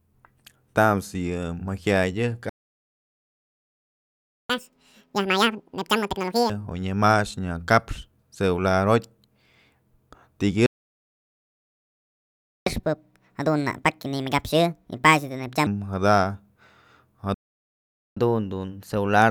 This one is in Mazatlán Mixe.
tamës yë maj jaya'a dyëj a'ax neyb chamën tecnologia oy nyë majë a'ax dun nyë kapxë celular jotyë tykyëxpë jadun nak pakyë nimyëkapxyë y padyë dun neyb tyam jada jadun dun celular